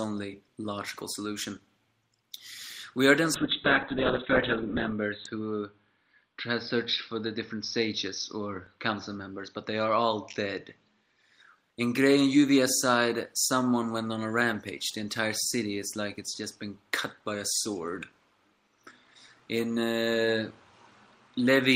only logical solution. We are then switched back to the other Fairy Tail members who try to search for the different sages or council members, but they are all dead. In Gray and Juvia's side, someone went on a rampage. The entire city is like it's just been cut by a sword. In uh, Levy,